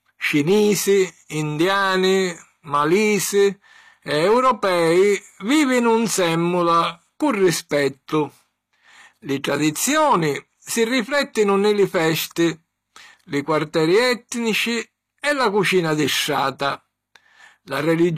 cinisi, indiani, malisi e europei vìvinu nsèmmula cu rispettu. Li tradizioni si riflèttinu nni li festi, li quarteri ètnici e la cucina di strata. La